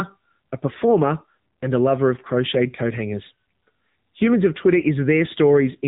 a performer, and a lover of crocheted coat hangers. Humans of Twitter is their stories